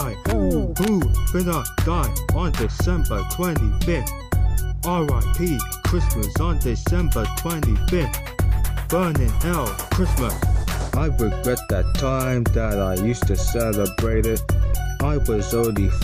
Who who finna die on December 25th? R.I.P. Christmas on December 25th. burning hell, Christmas. I regret that time that I used to celebrate it. I was only